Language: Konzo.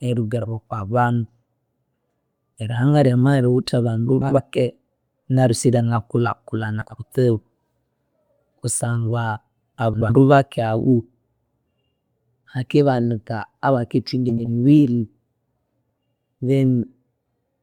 erirugerera okwabandu. Erihanga ryama riwuthe bandu bake naryu siryangakulhakulhana kutsibu kusangwa abandu bake abu hakibanika abakithunga emibiri then